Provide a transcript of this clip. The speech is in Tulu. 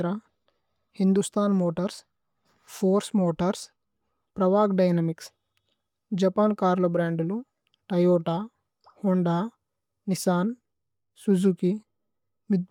Hindustan Motors, Force Motors, Pravaig Dynamics, Japan കര്ല ബ്രന്ദ്ലു, തോയോത, ഹോന്ദ, നിസ്സന്, സുജുകി,